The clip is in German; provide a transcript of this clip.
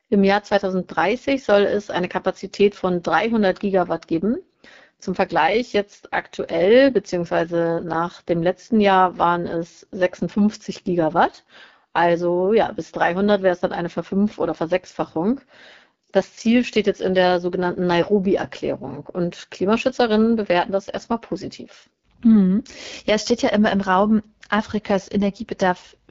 Im Jahr 2030 soll es eine Kapazität von 300 Gigawatt geben. Zum Vergleich jetzt aktuell, beziehungsweise nach dem letzten Jahr waren es 56 Gigawatt. Also ja, bis 300 wäre es dann eine Verfünf- oder Versechsfachung. Das Ziel steht jetzt in der sogenannten Nairobi-Erklärung und Klimaschützerinnen bewerten das erstmal positiv. Mhm. Ja, es steht ja immer im Raum, Afrikas Energiebedarf